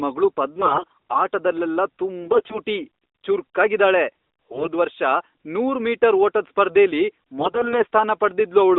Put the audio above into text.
ಮಗ್ಳು ಪದ್ಮಾ ಆಟದಲ್ಲೆಲ್ಲ ತುಂಬಾ ಚೂಟಿ, ಚುರ್ಕಾಗಿದಾಳೆ. ಹೋದ್ವರ್ಷ ನೂರು ಮೀಟರ್ ಓಟದ್ ಸ್ಪರ್ಧೆಲಿ ಮೊದಲ್ನೇ ಸ್ಥಾನ ಪಡ್ದಿದ್ಳು ಅವ್ಳು.